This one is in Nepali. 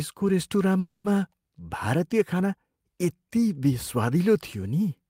रेस्टुराँमा भारतीय खाना यति बेस्वादिलो थियो नि